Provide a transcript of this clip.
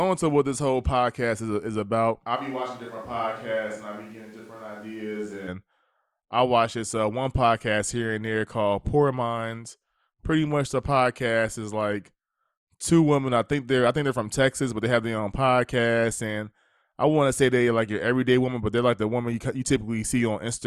going to what this whole podcast is is about. I'll be watching different podcasts and I'll be getting different ideas and I watch this uh, one podcast here and there called Poor Minds. Pretty much the podcast is like two women. I think they're I think they're from Texas, but they have their own podcast and I want to say they're like your everyday woman, but they're like the woman you you typically see on